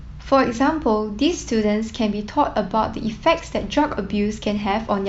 for example these students can be taught about the effects that drug abuse can have on